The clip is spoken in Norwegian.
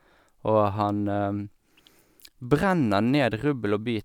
Og han brenner ned rubbel og bit.